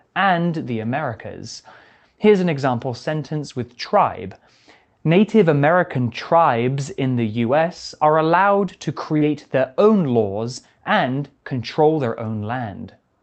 and the Americas. Here's an example sentence with tribe. Native American tribes in the US are allowed to create their own laws and control their own land.